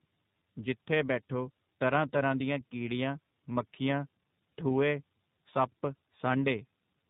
ਜਿਥੇ ਬੈਠੋ, ਤਰ੍ਹਾਂ ਤਰ੍ਹਾਂ ਦੀਆਂ ਕੀੜੀਆਂ, ਮੱਖੀਆਂ, ਠੁਏਂ, ਸੱਪ, ਸਾਂਢੇ.